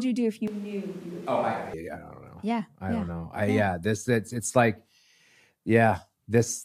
you do if you knew you would oh, fail? Oh, I, I, I don't know. Yeah. I don't know. I yeah. this it's it's like yeah, this